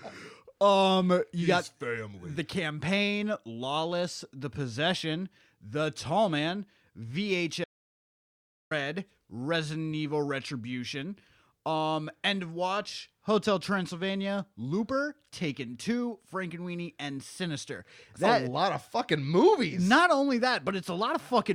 um, you His got family. the campaign, Lawless, The Possession, The Tall Man, VHS, Dredd, Resident Evil Retribution, um, End of Watch, Hotel Transylvania, Looper, Taken 2, Frankenweenie, and Sinister. That's that, a lot of fucking movies. Not only that, but it's a lot of fucking